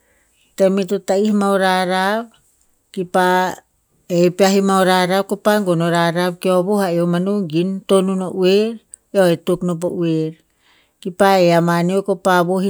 Tem ito tahi ma o rarav ki pa he peah ma o rarav ko pa gon na o rarav keo voh a eo manu gin tonuno oer, eo e tok no po oer. Ki pa he ama neo ko pa vohu